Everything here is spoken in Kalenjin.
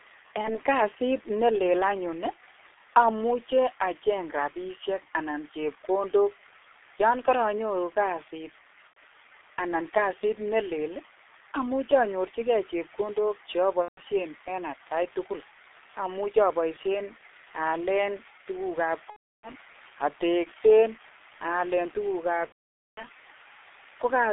kasit nelel anyun amuche achenge rabishek anan chepkondok, yoon koronyoru kasit anan kasit nelel amuche anyorchike chepkondok en atkai tukul, Ã muche aboishen en alen tukab ateksen aleen tukukab ko